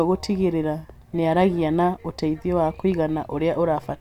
gũtigĩrĩra nĩaragĩa na ũteithio wa kũigana ũrĩa arabatara